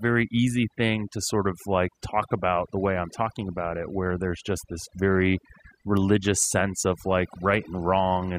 very easy thing to sort of like talk about the way I'm talking about it where there's just this very religious sense of like right and wrong